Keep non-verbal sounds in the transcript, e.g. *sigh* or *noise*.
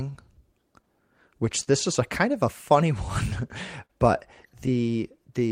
which this is a kind of a funny *laughs* one, but the the